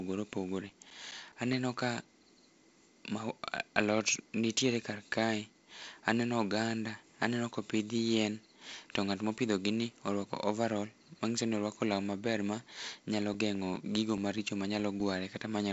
opogore, aneno ka alot nitiere kar kae ,aneno oganda aneno kopidh yien to ngat mopidho gi ni oruako overal, manyiso ni oruako nanga maber, manyalo gengo gigo maricho manyalo gware kata manyalo